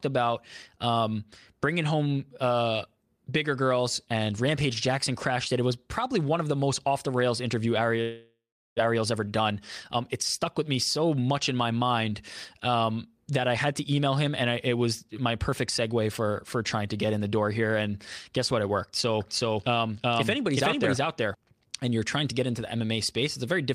about um, bringing home. Uh, bigger girls and Rampage Jackson crashed it. It was probably one of the most off the rails interview Ariel, Ariel's ever done. Um, it stuck with me so much in my mind um, that I had to email him, and I, it was my perfect segue for for trying to get in the door here. And guess what? It worked. So um, if anybody's out there and you're trying to get into the MMA space, it's a very